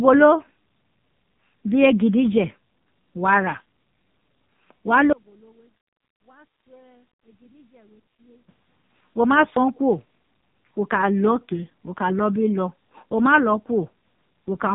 ogolo bu egidige wo wa ra wa lo ogolo we, wo wa sọn egidige ww tie, wo ma sọn kuro wo ka lọ ke, wo ka